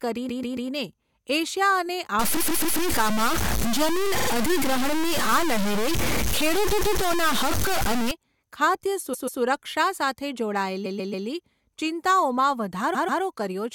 કરીને, એશિયા અને આફ્રિકામાં, જમીન અધિગ્રહણની આ લહેરે, ખેડૂતોના હક્ક અને ખાદ્ય સુરક્ષા સાથે જોડાયેલી, ચિંતાઓમાં વધારો કર્યો